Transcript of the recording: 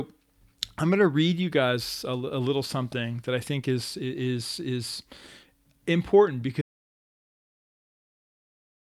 I'm going to read you guys a, a, little something that I think is is is important because